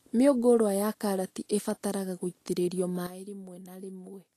Mĩũngũrwa ya karati ĩbataraga gũitĩrĩrio maĩ rĩmwe na rĩmwe